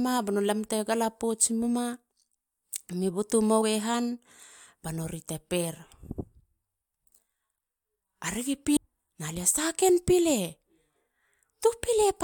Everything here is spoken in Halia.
mumab ba lam te gala pouts muma. mi butu mowe han. ba nori te per. aragi pile? Nalia.